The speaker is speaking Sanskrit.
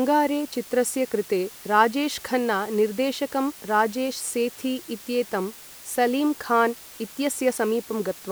अङ्गारे चित्रस्य कृते राजेश् खन्ना निर्देशकं राजेश् सेथी इत्येतं सलीम् खान् इत्यस्य समीपं गत्वा